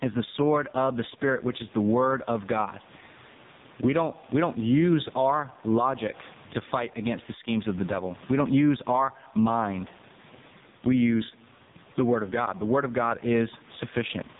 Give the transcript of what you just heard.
Is the sword of the Spirit, which is the Word of God. We don't, we don't use our logic to fight against the schemes of the devil, we don't use our mind. We use the Word of God. The Word of God is sufficient.